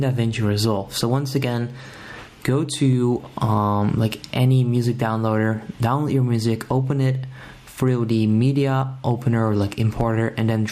DaVinci Resolve. So once again, go to um, like any music downloader, download your music, open it through the media opener or like importer, and then